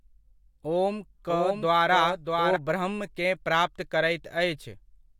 ॐक द्वारा ओ ब्रह्म केँ प्राप्त करैत अछि।